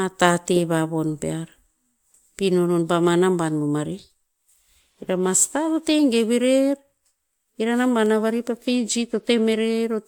tate va von pear. Pino non pama naban bomarih. Ir a masta to te gev erer, ir a naban na vari pa fiji to te merer o